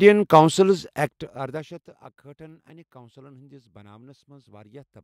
Indian councils اٮ۪کٹ ارداہ شیتھ اکہأٹھہن انہِ كون٘سلن ہندِس بناونس منز وارِیاہ